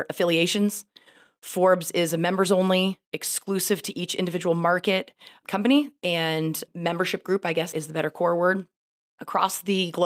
affiliations. Forbes is a members only, exclusive to each individual market company and membership group, I guess is the better core word. Across the globe,